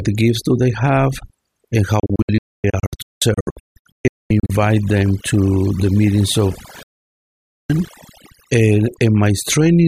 gifts do they have and how willing they are to serve. And I invite them to the meetings of And in my training